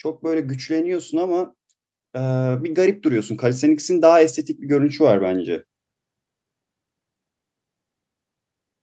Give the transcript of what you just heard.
Çok böyle güçleniyorsun ama e, bir garip duruyorsun. Calisthenics'in daha estetik bir görünüşü var bence.